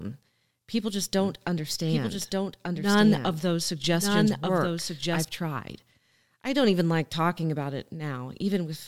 People just don't understand. None of those suggestions work. I've tried. I don't even like talking about it now, even with